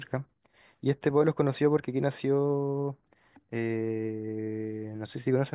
cerca. Y este pueblo es conocido porque aquí nació, eh, no sé si conoces a